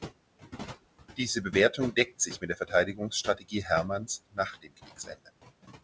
Diese Bewertung deckt sich mit der Verteidigungsstrategie Herrmanns nach dem Kriegsende.